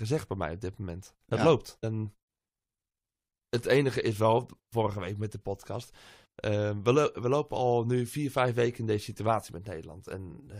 gezegd bij mij op dit moment. Het loopt. Um, het enige is wel, vorige week met de podcast. Eh, we, we, lopen al nu vier, vijf weken in deze situatie met Nederland. En eh,